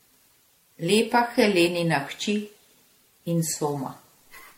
Lepa Helenina hči Insoma.